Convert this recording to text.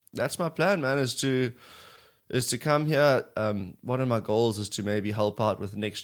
that's my plan, man. Is to is to come here. Um, one of my goals is to maybe help out with next